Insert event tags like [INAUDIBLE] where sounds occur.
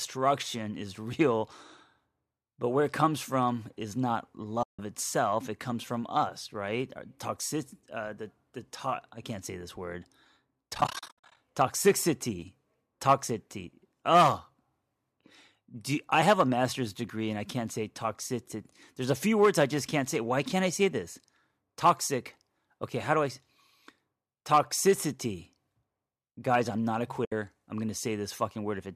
destruction is [LAUGHS] real but where it comes from is not love itself. It comes from us, right? Our toxic, uh, the the to- I can't say this word. To- toxicity, toxicity. Oh, do I have a master's degree and I can't say toxicity? There's a few words I just can't say. Why can't I say this? Toxic. Okay, how do I? Toxicity. Guys, I'm not a quitter. I'm gonna say this fucking word if it